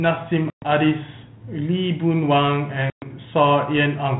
Nassim Adis Lee Boon Wang and Saw Ean Ang